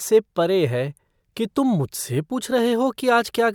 से परे है कि तुम मुझसे पूछ रहे हो कि आज क्या